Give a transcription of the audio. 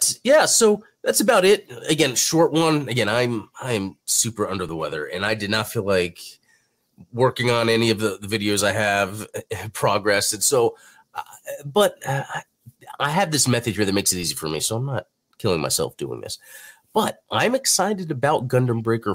yeah, so that's about it. Again, short one. Again, I'm I'm super under the weather, and I did not feel like working on any of the, the videos I have eh, progressed. And so, uh, but uh, I have this method here that makes it easy for me, so I'm not killing myself doing this. But I'm excited about Gundam Breaker